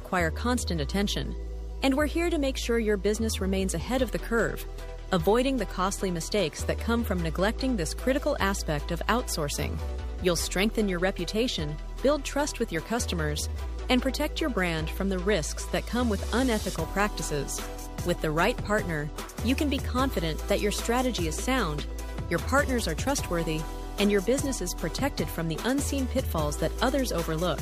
require constant attention. And we're here to make sure your business remains ahead of the curve, avoiding the costly mistakes that come from neglecting this critical aspect of outsourcing. You'll strengthen your reputation, build trust with your customers, and protect your brand from the risks that come with unethical practices. With the right partner, you can be confident that your strategy is sound, your partners are trustworthy, and your business is protected from the unseen pitfalls that others overlook.